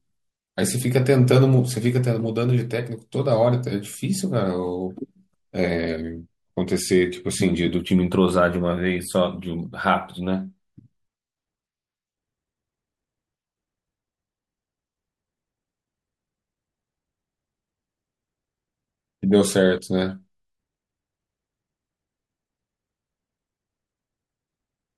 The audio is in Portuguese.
Aí você fica tentando, mu- você fica tentando, mudando de técnico toda hora, é difícil, cara, o- é, acontecer, tipo assim, de- do time entrosar de uma vez só, de um- rápido, né? E deu certo, né?